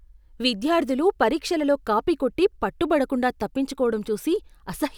విద్యార్థులు పరీక్షలలో కాపీ కొట్టి పట్టుబడకుండా తప్పించుకోడం చూసి అసహ్యం